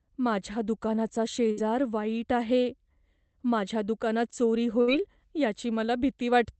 माझ्या दुकानाचा शेजार वाईट आहे. माझ्या दुकानात चोरी होईल याची मला भीती वाटते.